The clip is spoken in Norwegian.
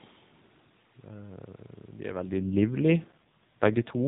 De er veldig livlig begge to.